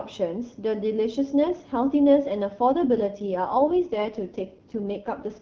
options the deliciousness healthiness and affordability are always there to take to make up the